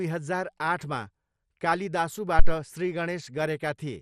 हजार आठमा कालिदासुबाट श्रीगणेश गरेका थिए।